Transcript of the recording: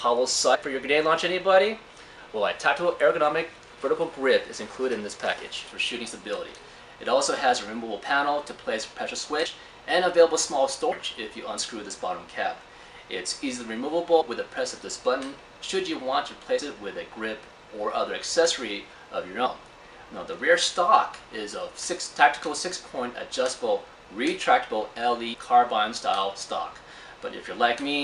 Hollow sight for your grenade launch anybody? Well, a tactical ergonomic vertical grip is included in this package for shooting stability. It also has a removable panel to place a pressure switch and available small storage if you unscrew this bottom cap. It's easily removable with a press of this button should you want to place it with a grip or other accessory of your own. Now the rear stock is a six tactical six-point adjustable retractable LE carbine style stock. But if you're like me,